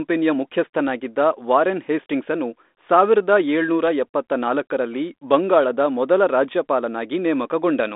ಕಂಪನಿಯ ಮುಖ್ಯಸ್ಥನಾಗಿದ್ದ ವಾರೆನ್ ಹೇಸ್ಟಿಂಗ್ಸನು ಸಾವಿರದ ಏಳ್ನೂರ ಎಪ್ಪತ್ತ್ ನಾಲ್ಕ ರಲ್ಲಿ ಬಂಗಾಳದ ಮೊದಲ ರಾಜ್ಯಪಾಲನಾಗಿ ನೇಮಕಗೊಂಡನು.